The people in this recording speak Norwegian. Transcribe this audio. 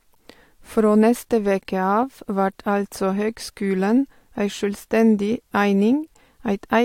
Frå neste veke av vert altså høgskulen ei sjølvstendig eining, eit